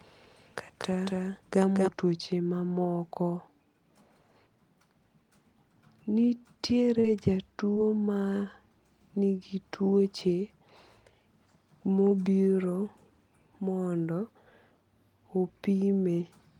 kata gamo tuoche mamoko. Nitiere jatuo ma nigi tuoche mobiro mondo opime